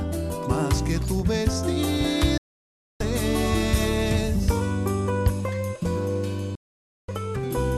más que tu vestido